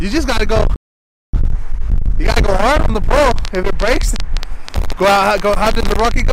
You just gotta go. You gotta go hard on the pole. If it breaks, go out. Go. How did the Rocky go? If it breaks,